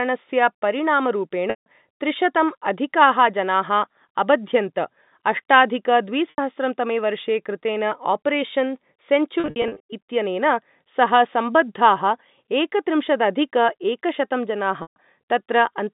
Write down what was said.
विचारणस्यपरिणामरूपेण त्रिशतं अधिकाः जनाः अबध्यन्त, अष्टाधिक द्विसहस्रं तमे वर्षे कृतेन आपरेशन् सेन्चूरियन् इत्यनेन सह संबद्धाः एकत्रिंशदधिक एकशतं जनाः तत्र